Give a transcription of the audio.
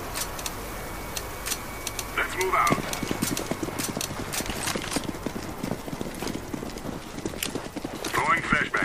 Let's move out. Throwing